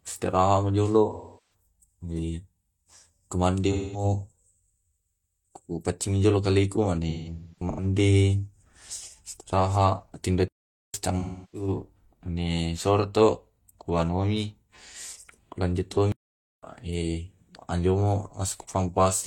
istirahat mo jolo. kumandemo, kupacimi jolo kaleku mane kumande istirahat tindo scang natu. Ya ne suro to kumanunguri manujonito mandongo singpangpasir,